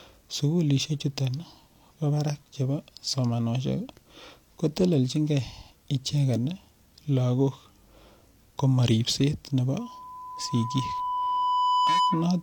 sugulishek chuton bo baraak chebo somanoshek kotelelchingee icheget lagook komoribseet nebo sigiik ak noton